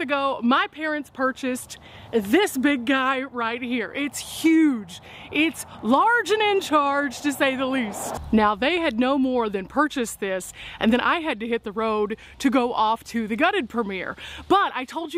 ago my parents purchased this big guy right here. It's huge. It's large and in charge to say the least. Now they had no more than purchased this and then I had to hit the road to go off to the gutted premiere but I told